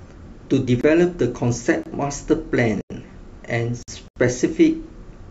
to develop the concept master plan and specific